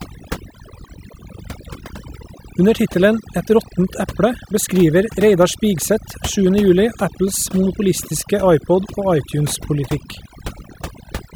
Under tittelen "Et råttent eple" beskriver Reidar Spigseth 7. juli Apples monopolistiske iPod- og iTunes-politikk.